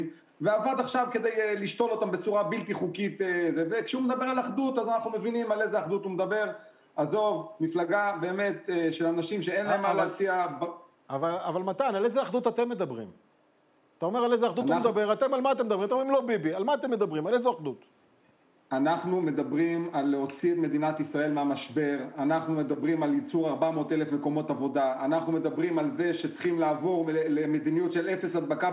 ועבד עכשיו כדי אה, לשתול אותם בצורה בלתי חוקית, אה, וכשהוא מדבר על אחדות אז אנחנו מבינים על איזה אחדות הוא מדבר, עזוב, מפלגה באמת אה, של אנשים שאין להם מה להציע. אבל, אבל מתן, על איזה אחדות אתם מדברים? אתה אומר על איזה אחדות אנחנו... הוא מדבר, אתם על מה אתם מדברים? אתם אומרים לא ביבי, על מה אתם מדברים? על איזו אחדות? אנחנו מדברים על להוציא את מדינת ישראל מהמשבר, אנחנו מדברים על ייצור 400 אלף מקומות עבודה, אנחנו מדברים על זה שצריכים לעבור למדיניות של אפס הדבקה